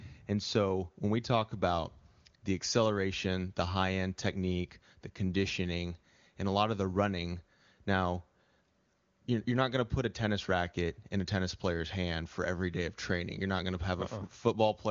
and so when we talk about the acceleration, the high end technique, the conditioning, and a lot of the running, now you're not going to put a tennis racket in a tennis player's hand for every day of training. You're not going to have a uh-uh. football player